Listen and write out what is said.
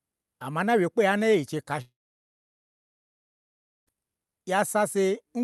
amma n na wye kpeye n naye yi nchei kashi ya sase n